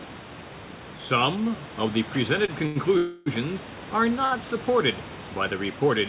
Some of the presented conclusions are not supported by the reported